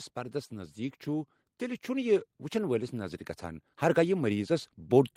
پردَس نزدیٖک چھُ، تیٚلہِ چھُنہٕ یہِ وٗچھن وٲلِس نظرِ گژھان, ہرگاہ یہِ مٔریٖضَس بوٚڑ تہِ